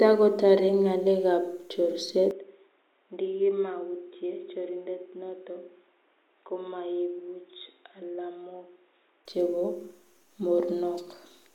Kitagotare ngalekab chorset ndikimautye chorindet noto komaibuch alamok chebo mornok---